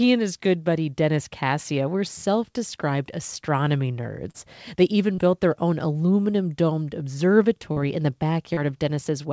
He and his good buddy Dennis Cassia were self described astronomy nerds. They even built their own aluminum domed observatory in the backyard of Dennis's